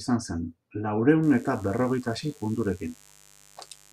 izan zen, laurehun eta berrogeita sei punturekin.